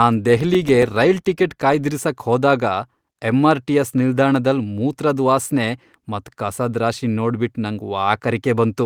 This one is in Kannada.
ನಾನ್ ದೆಹ್ಲಿಗೆ ರೈಲ್ ಟಿಕೆಟ್ ಕಾಯ್ದಿರಿಸಕ್ ಹೋದಾಗ ಎಂಆರ್ ಟಿಎಸ್ ನಿಲ್ದಾಣದಲ್ ಮೂತ್ರದ್ ವಾಸ್ನೆ ಮತ್ ಕಸದ್ ರಾಶಿನ್ ನೋಡ್ಬಿಟ್ ನಂಗ್ ವಾಕರಿಕೆ ಬಂತು.